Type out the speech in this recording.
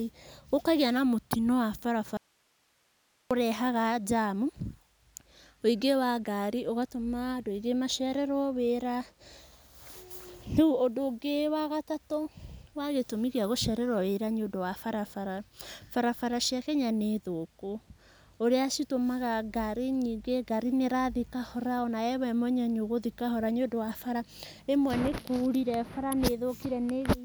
gũkagĩa na mũtino wa barabara, ũrehaga njamu. Ũingĩ wa ngari ũgatũma andũ aingĩ macererwo wĩra. Rĩu ũndũ ũngĩ wa gatatu wa gĩtũmi kĩa gũcererwo wĩra nĩ ũndũ wa barabara, barabara cia Kenya nĩ thũku, ũrĩa citũmaga ngari nyingĩ, ngari nĩ ĩrathiĩ kahora ona we mwene nĩ ũgũthiĩ kahora nĩ ũndũ wa bara. Rĩmwe nĩ kurire bara nĩ ĩthũkire nĩ